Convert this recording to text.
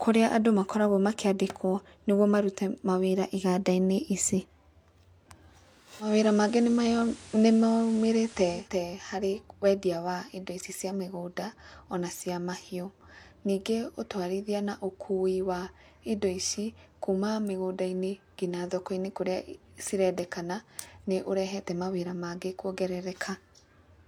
kũrĩa andũ makoragwo makĩandĩkwo nĩguo marute mawĩra iganda-inĩ ici. Mawĩra mangĩ nĩ maumĩrĩte harĩ wendia wa indo ici cia mĩgũnda ona cia mahiũ. Ningĩ ũtwarithia na ũkui wa indo ici kuma mĩgũnda-inĩ nginya thoko-inĩ kũrĩa irendekana nĩ ũrehete mawĩra mangĩ kuongerereka.